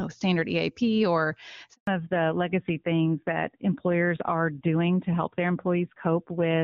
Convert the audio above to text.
know standard EAP or of the legacy things that employers are doing to help their employees cope with